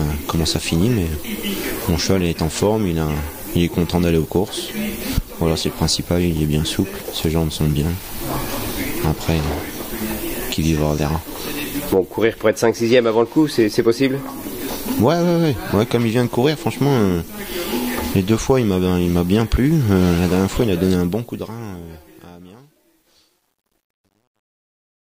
comment ça finit. Mais mon cheval est en forme, il, est content d'aller aux courses. Voilà, c'est le principal, il est bien souple, ses jambes sont bien. Après, qui vivra verra. Bon, courir pour être 5-6ème avant le coup, c'est possible ouais, ouais, ouais, ouais, Comme il vient de courir, franchement, euh, les deux fois, il m'a bien plu. Euh, la dernière fois, il a donné un bon coup de rein euh, à Amiens. non,